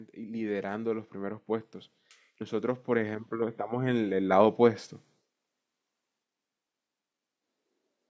y liderando los primeros puestos. Nosotros, por ejemplo, estamos en el, el lado opuesto.